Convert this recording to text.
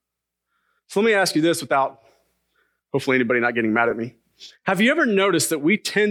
So let me ask you this without hopefully anybody not getting mad at me. Have you ever noticed that we tend